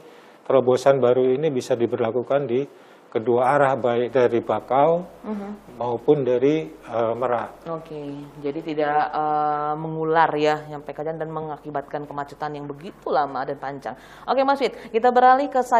terobosan baru ini bisa diberlakukan di kedua arah baik dari Bakau mm maupun dari uh, Merak. Oke, okay. jadi tidak uh, mengular ya yang kajian dan mengakibatkan kemacetan yang begitu lama dan panjang. Oke okay, Mas Fit, kita beralih ke